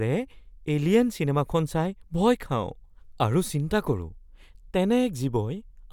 "alien" চিনেমাখন চাই ভয় খাওঁ আৰু চিন্তা কৰো তেনে এক জীৱই